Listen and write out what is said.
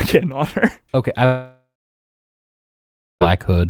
in on her. Okay, I black hood,